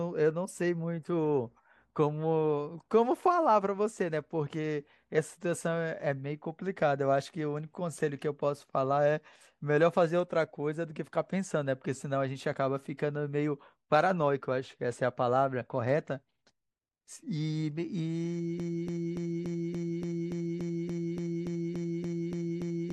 não, eu não sei muito como, como falar pra você, né? Porque essa situação é, é meio complicada. Eu acho que o único conselho que eu posso falar é melhor fazer outra coisa do que ficar pensando, né? Porque senão a gente acaba ficando meio paranoico, eu acho que essa é a palavra correta. E,